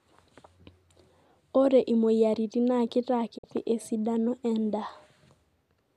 ore imoyiaritin naa kitaa kitii esidano endaa